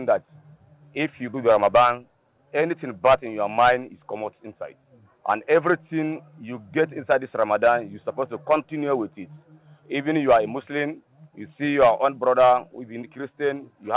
that if you do the Ramadan, anything bad in your mind is come out inside. And everything you get inside this Ramadan, you're supposed to continue with it. Even if you are a Muslim, you see your own brother, even Christian, you